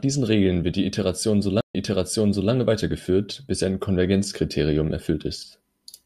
diesen Regeln wird die Iteration so lange weitergeführt, bis ein Konvergenzkriterium erfüllt ist.